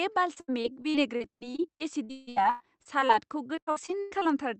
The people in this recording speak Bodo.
बालसामिक विनैग्रेटनि एसिदिटिआ सालादखौ गोथावसिन खालामथारदों,